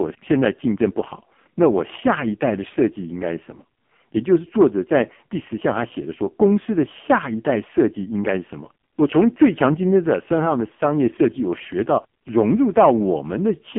果现在竞争不好，那我下一代的设计应该是什么？也就是作者在第十项他写的说，公司的下一代设计应该是什么？我从最强竞争者身上的商业设计，我学到融入到我们的现